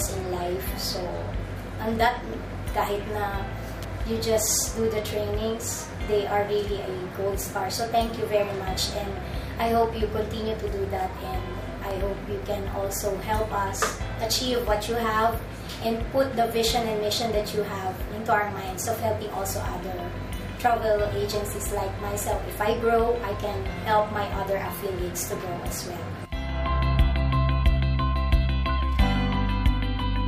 in life. So, and that, kahit na you just do the trainings. They are really a gold star. So thank you very much and I hope you continue to do that and I hope you can also help us achieve what you have and put the vision and mission that you have into our minds of helping also other travel agencies like myself. If I grow, I can help my other affiliates to grow as well.